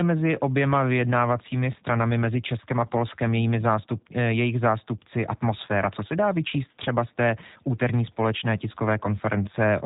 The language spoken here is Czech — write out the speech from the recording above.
mezi oběma vyjednávacími stranami, mezi Českem a Polskem, jejími zástup, eh, jejich zástupci atmosféra? Co se dá vyčíst třeba z té úterní společné tiskové konference